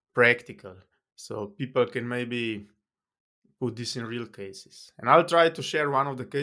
practical so people can maybe put this in real cases. And I'll try to share one of the